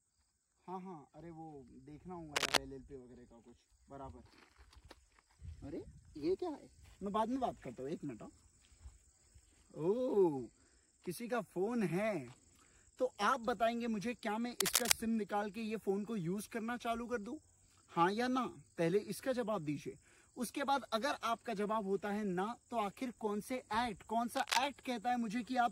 हाँ हाँ अरे वो देखना होगा यार एल एल पी वगैरह का कुछ बराबर अरे ये क्या है मैं बाद में बात करता हूँ एक मिनट हाँ। ओ किसी का फ़ोन है तो आप बताएंगे मुझे क्या मैं इसका सिम निकाल के ये फ़ोन को यूज़ करना चालू कर दू हाँ या ना पहले इसका जवाब दीजिए उसके बाद अगर आपका जवाब होता है ना तो आखिर कौन से एक्ट कौन सा एक्ट कहता है मुझे कि आप